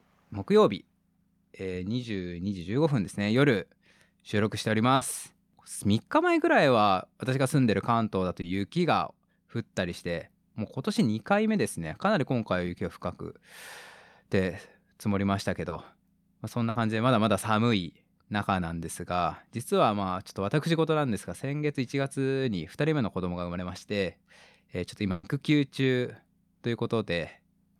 木曜日、えー、22時15分ですね、夜収録しております。3日前ぐらいは私が住んでる関東だと雪が降ったりして、もう今年2回目ですね。かなり今回は雪が深くで積もりましたけど、まあ、そんな感じでまだまだ寒い中なんですが、実はまあちょっと私事なんですが、先月1月に2人目の子供が生まれまして、えー、ちょっと今育休中ということで、